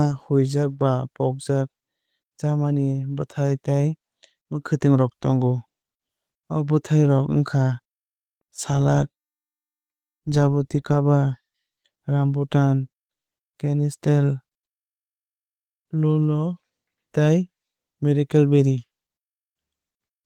huijak ba pogjak chamani bwthai tei mwkhwtwng rok tongo. O bwthai rok wngkha salak jabuticaba rambutan canistel lulo tei miracle berry.